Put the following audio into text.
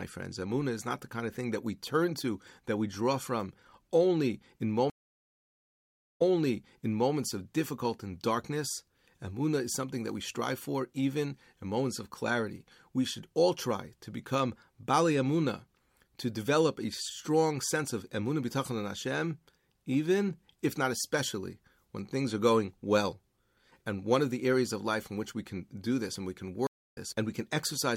friends. Emuna is not the kind of thing that we turn to, that we draw from only in moments of difficult and darkness. Emuna is something that we strive for even in moments of clarity. We should all try to become Bali Emuna, to develop a strong sense of Emuna B'tachon Hashem, even, if not especially, when things are going well. And one of the areas of life in which we can do this and we can work this and we can exercise